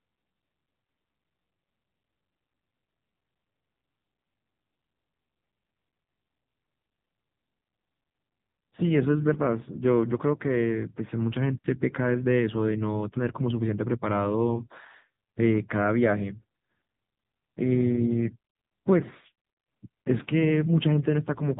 Sí, eso es verdad. s- Yo, yo creo que pues mucha gente peca desde eso, de no tener como suficiente preparado eh, cada viaje. Eh, pues. Es que mucha gente no está como